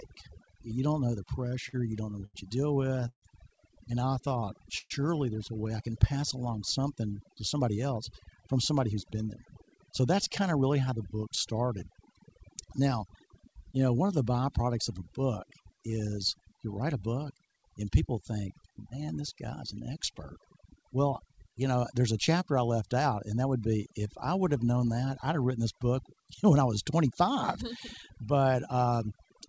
you don't know the pressure you don't know what you deal with and i thought surely there's a way i can pass along something to somebody else from somebody who's been there so that's kind of really how the book started now you know one of the byproducts of a book is you write a book and people think man this guy's an expert well, you know, there's a chapter I left out, and that would be if I would have known that, I'd have written this book when I was 25. but um,